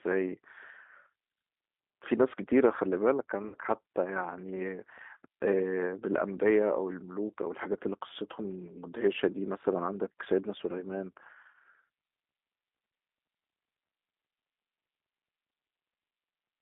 ازاي في ناس كتيرة خلي بالك عندك حتى يعني آه، بالأنبياء او الملوك او الحاجات اللي قصتهم مدهشة دي مثلا عندك سيدنا سليمان